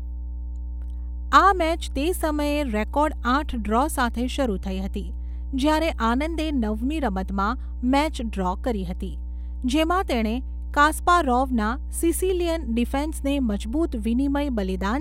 આ મેચ તે સમયે રેકોર્ડ આઠ ડ્રો સાથે શરૂ થઈ હતી, જ્યારે આનંદે નવમી રમતમાં મેચ ડ્રો કરી હતી, જેમાં તેણે કાસ્પારોવના સિસિલિયન ડિફેન્સને મજબૂત વિનિમય બલિદાન